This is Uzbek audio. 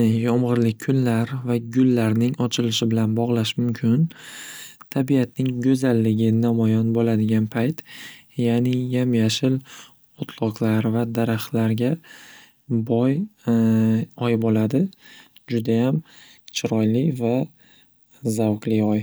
yomg'irli kunlar va gullarning ochilishi bilan bog'lash mumkin tabiatning go'zalligi namoyon bo'ladigan payt ya'ni yam yashil o'tloqlar va daraxtlarga boy oy bo'ladi judayam chiroyli va zavqli oy.